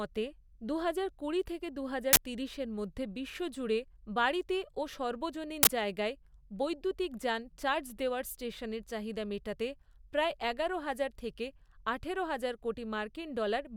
মতে, দুহাজার কুড়ি থেকে দুহাজার তিরিশের মধ্যে বিশ্বজুড়ে বাড়িতে ও সর্বজনীন জায়গায় বৈদ্যুতিক যান চার্জ দেওয়ার স্টেশনের চাহিদা মেটাতে প্রায় এগারো হাজার থেকে আঠারো হাজার কোটি মার্কিন ডলার